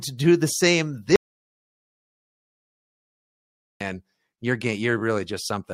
to do the same this man, you're getting, you're really just something